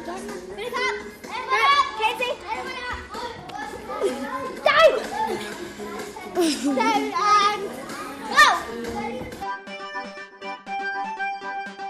Everyone up! Everyone up! and go!